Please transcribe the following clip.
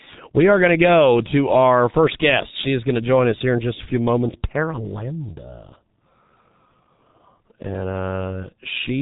we are going to go to our first guest. She is going to join us here in just a few moments, Paralinda, And uh, she